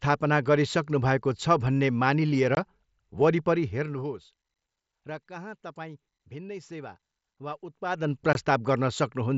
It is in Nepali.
स्थापना गरिसक्नुभएको छ भन्ने मानिलिएर वरिपरि हेर्नुहोस् र कहाँ तपाईँ भिन्नै सेवा वा उत्पादन प्रस्ताव गर्न सक्नुहुन्छ।